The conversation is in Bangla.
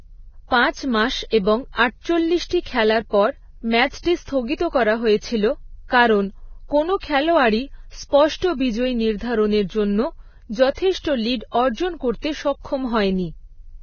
পাঁচ মাস এবং আটচল্লিশটি খেলার পর ম্যাচটি স্থগিত করা হয়েছিল, কারণ কোনও খেলোয়াড়ই স্পষ্ট বিজয়ী নির্ধারণের জন্য যথেষ্ট লিড অর্জন করতে সক্ষম হয়নি।